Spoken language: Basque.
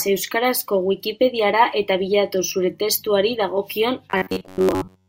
euskarazko Wikipediara eta bilatu zure testuari dagokion artikulua.